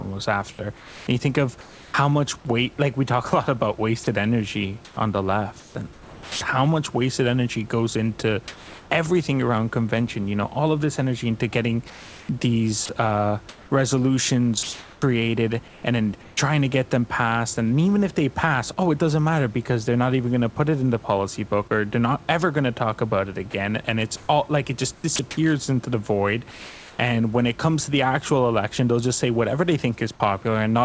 was after. And you think of how much weight, like we talk a lot about wasted energy on the left, and like just how much wasted energy goes into everything around convention, you know, all of this energy into getting these uh, resolutions created and then trying to get them passed. And even if they pass, oh, it doesn't matter because they're not even going to put it in the policy book or they're not ever going to talk about it again. And it's all like it just disappears into the void. And when it comes to the actual election, they'll just say whatever they think is popular and not